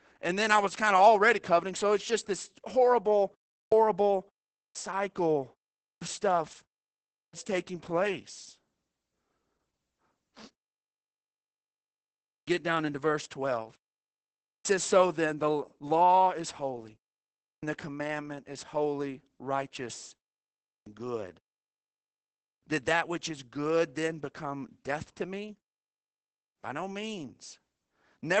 And then I was kind of already coveting. So it's just this horrible, horrible cycle of stuff that's taking place. get down into verse 12. He says, So then, the law is holy, and the commandment is holy, righteous, and good. Did that which is good then become death to me? By no means.